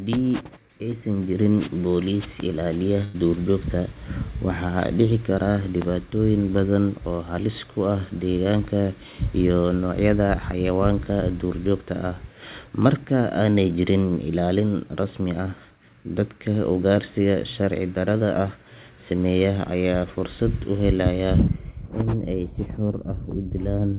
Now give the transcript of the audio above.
Haddii aysan jirin police ilaaliya duurjoogta, waxaa dhici kara dhibaatooyin badan oo halis ku ah deegaanka iyo noocyada xayawaanka duurjoogta ah. Marka aanay jirin ilaalin rasmi ah, dadka ugaarsiga sharci darrada ah sameeya ayaa fursad u helaya inay si xor ah u dilaan